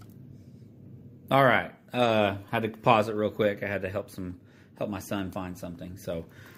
All right. Uh, had to pause it real quick. I had to help some help my son find something. So